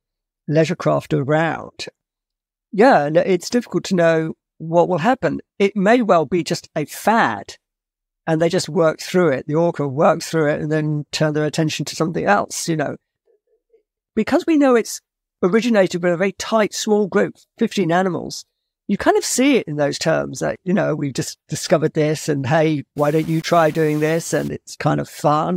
leisure craft around. Yeah, and it's difficult to know what will happen. It may well be just a fad and they just work through it. The orca works through it and then turn their attention to something else, you know. Because we know it's originated with a very tight, small group, 15 animals, you kind of see it in those terms that, you know, we've just discovered this and hey, why don't you try doing this? And it's kind of fun.